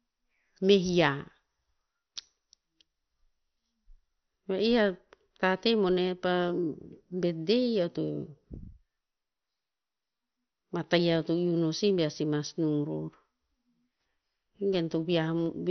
meh yia. Va'ih a tate bone pa birthday eo to, ma tayiah eo to iu no si bea si mas nung ror. I gen to viah